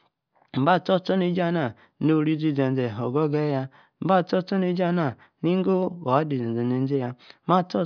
mba ostor, ostornrjie, ana, no-orizi, ize-zee, oga-geyi, mba ostor, ostomoejie ana-ni-go, oh-wa, di-ze-zee, ne-jay-aa-. ma,